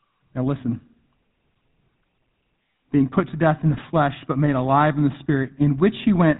Now, listen being put to death in the flesh, but made alive in the spirit, in which he went